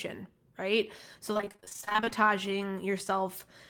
right? So, like sabotaging yourself